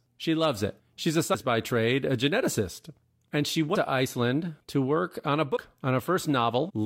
She loves it. She's a scientist by trade, a geneticist. And she went to Iceland to work on a book, on her first novel,